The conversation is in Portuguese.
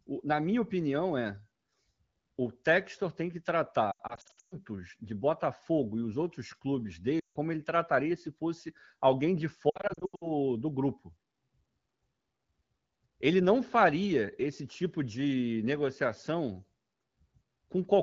O, na minha opinião, é o Textor tem que tratar assuntos de Botafogo e os outros clubes dele como ele trataria se fosse alguém de fora do, do grupo. Ele não faria esse tipo de negociação com